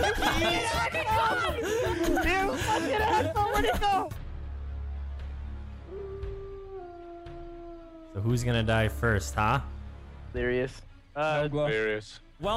No. No. No. No. No. No. No. No. No. Let it go! So who's gonna die first, huh? Serious. Uh, no Serious.